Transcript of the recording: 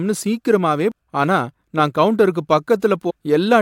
சீக்கிரமாவே ஆனா நான் கவுன்ட்டர் பக்கத்துல எல்லா